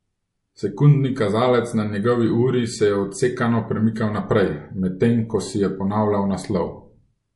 Sekundni kazalec na njegovi uri se je odsekano premikal naprej, medtem ko si je ponavljal naslov.